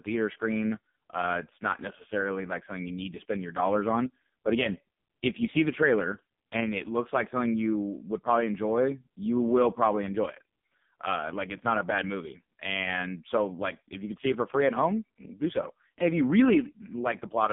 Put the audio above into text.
theater screen uh it's not necessarily like something you need to spend your dollars on but again if you see the trailer and it looks like something you would probably enjoy, you will probably enjoy it. Uh, like it's not a bad movie. And so, like, if you could see it for free at home, do so. And if you really like the plot